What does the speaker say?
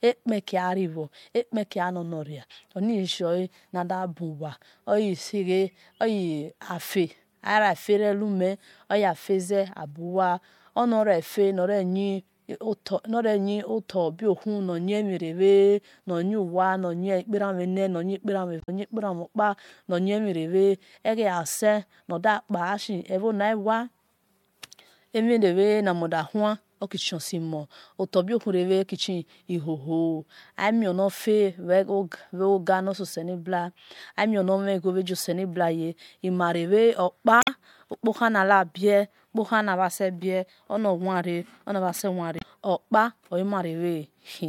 ekakia reo epakia lenaria onisha nadabiwa eisege eisege afia arafia reule oofiazeabuwa onarefia maremotabonu nayamierere namiuwia amipare mina amipare mina eva amiparemina oka noyamireve ega asewedapa ashiovoni wiea anirere namodalhi okisheomo otabiurea kichihoho-o aminfia ogenasoselebua aminamelguo vageoselebuaya marehiopa uko hini bia namasebia onowere onomasewunre okpaoimarere ni